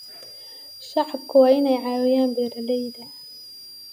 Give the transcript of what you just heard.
Shacabku waa inay caawiyaan beeralayda.